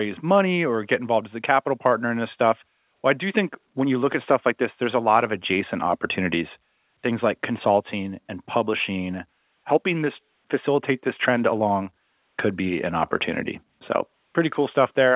raise money or get involved as a capital partner in this stuff. Well, I do think when you look at stuff like this, there's a lot of adjacent opportunities, things like consulting and publishing, helping this facilitate this trend along could be an opportunity. So, pretty cool stuff there.